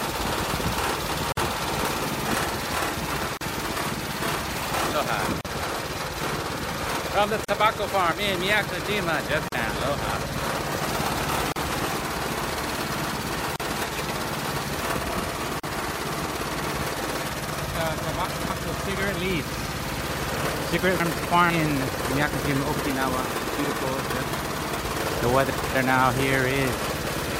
Aloha. From the tobacco farm in Miyakojima, Japan. Aloha. tobacco cigarette leaf. Cigarette farms in Miyakojima, Okinawa. Beautiful. The weather now here is